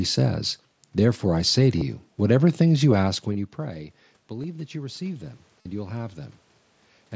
says. Therefore I say to you, whatever things you ask when you pray, believe that you receive them, and you'll have them.